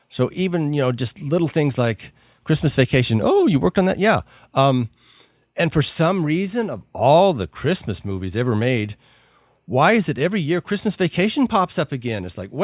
So even, you know, just little things like Christmas vacation. Oh, you worked on that? Yeah. Um, and for some reason of all the Christmas movies ever made, why is it every year Christmas vacation pops up again? It's like, wait